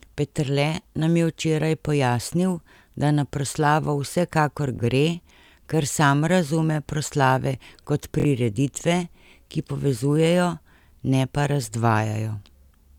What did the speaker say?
Peterle nam je včeraj pojasnil, da na proslavo vsekakor gre, ker sam razume proslave kot prireditve, ki povezujejo, ne pa razdvajajo.